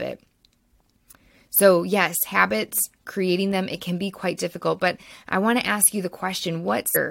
So, yes, habits, creating them, it can be quite difficult, but I want to ask you the question what's harder,